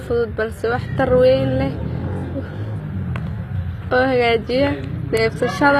fudud balse wax tar weyn leh oo hagaajiya neefsashada